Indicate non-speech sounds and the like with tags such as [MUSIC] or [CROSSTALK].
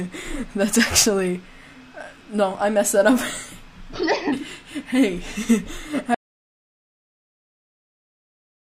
that's actually uh, no, I messed that up. [LAUGHS] hey, [LAUGHS]